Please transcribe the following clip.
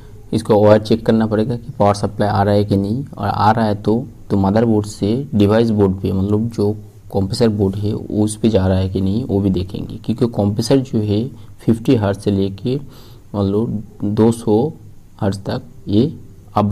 इसको wire check करना पड़ेगा कि पावर सप्लाई आ रहा है कि नहीं और आ रहा है तो तो मदरबोर्ड से डिवाइस बोर्ड पे मतलब जो कॉम्प्रेसर बोर्ड है उस पे जा रहा है कि नहीं वो भी देखेंगे क्योंकि कॉम्प्रेसर जो है फिफ्टी हर्ट से लेके मतलब दो सौ हर्ट तक ये अप